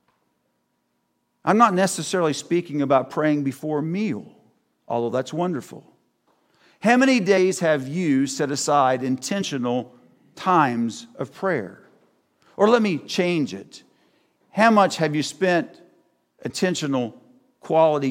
I'm not necessarily speaking about praying before meal, although that's wonderful. How many days have you set aside intentional times of prayer? Or let me change it. How much have you spent intentional quality